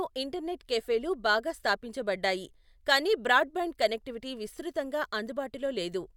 Internet క్యాఫేలు బాగా స్థాపించబడ్డాయి, కాని బ్రాడ్బ్యాండ్ కనెక్టివిటీ విస్తృతంగా అందుబాటులో లేదు.